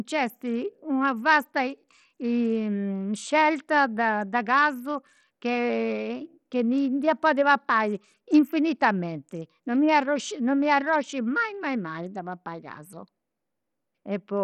nc'est una vasta scelta de casu chi nd'ia podi papai infinitamenti. Non mi arrosci non mi arrosci mai mai mai de papai casu. E poi